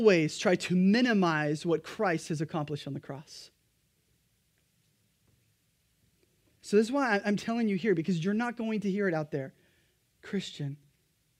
always try to minimize what Christ has accomplished on the cross. So, this is why I'm telling you here, because you're not going to hear it out there. Christian,